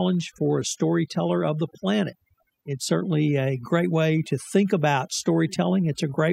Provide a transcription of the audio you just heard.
challenge for a storyteller of the planet. It's certainly a great way to think about storytelling. It's a great